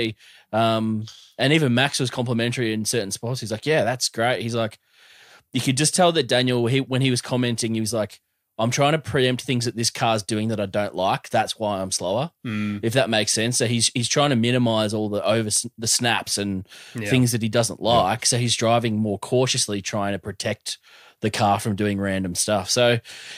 Um, and even Max was complimentary in certain spots. He's like, yeah, that's great. He's like, you could just tell that Daniel, he, when he was commenting, he was like, I'm trying to preempt things that this car's doing that I don't like. That's why I'm slower, mm. if that makes sense. So he's he's trying to minimize all the over the snaps and yeah. things that he doesn't like. Yeah. So he's driving more cautiously, trying to protect the car from doing random stuff. So